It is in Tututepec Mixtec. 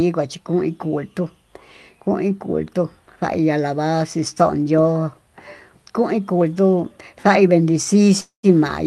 kuatuí kuí tu'ú kuin kuu tú kaya'á kalaxí tón yo'ó kuí kuntuu, taí vetinxí mayá